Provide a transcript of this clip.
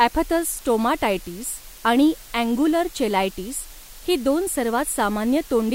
aphthous stomatitis आणि angular cheilitis ही दोन सर्वात सामान्य तोंडी